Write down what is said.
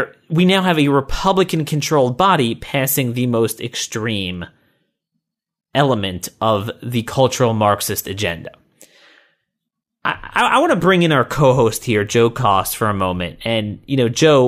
we now have a Republican controlled body passing the most extreme element of the cultural Marxist agenda. I, I want to bring in our co-host here, Joe Cost, for a moment. And you know, Joe,